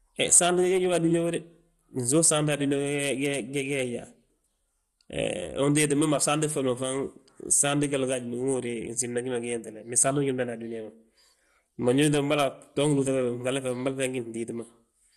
He gsaanti ge, ge ñóba a dúniyaa wo de, ginsów gsaant a diniyaa, we ge gee yyaa. Unto wéeti mem a fsaanti ffoda faŋ, gsaant golla gaaj gima húri yaa, nsiimna gi ma gi ge wéntele, mee gsaanti ma ñób ndaani a dúniyaa ma. Mbo ndu uto mbolo, a btoo giluuŧa fgale, fe mbolo fee ngi ftíiti ma.